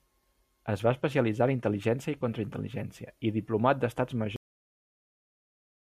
Es va especialitzar en intel·ligència i contraintel·ligència i diplomat d'Estats Majors